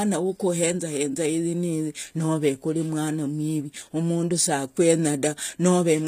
wokohenzahenza iyi niyi, nove kuri mwana mwivi, umundu sakwenyaku da, nove